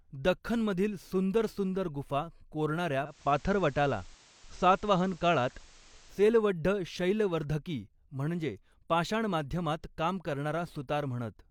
दक्खनमधील सुंदर सुंदर गुफा कोरणाऱ्या पाथरवटाला सातवाहन काळात सेलवड्ढ शैलवर्द्धकी, म्हणजे पाषाणमाध्यमात काम करणारा सुतार म्हणत.